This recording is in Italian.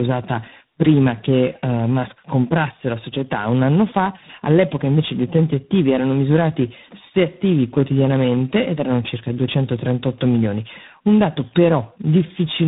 usata prima che uh, Musk comprasse la società un anno fa, all'epoca invece gli utenti attivi erano misurati se attivi quotidianamente ed erano circa 238 milioni. Un dato però difficilmente